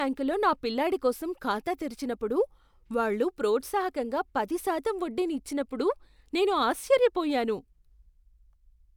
బ్యాంకులో నా పిల్లాడి కోసం ఖాతా తెరిచినప్పుడు వాళ్ళు ప్రోత్సాహకంగా పది శాతం వడ్డీని ఇచినప్పుడు నేను ఆశ్చర్యపోయాను.